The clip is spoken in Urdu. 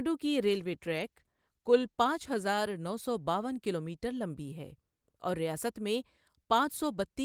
ناڈو کی ریلوے ٹریک کل پانچ ہزار نو سو باون کلومیٹر لمبی ہے اور ریاست میں پانچ سو بتیس